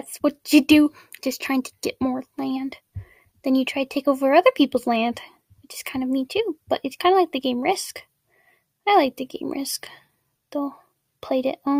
that's what you do, just trying to get more land. Then you try to take over other people's land, which is kind of me too, but it's kind of like the game Risk. I like the game Risk though played it. Oh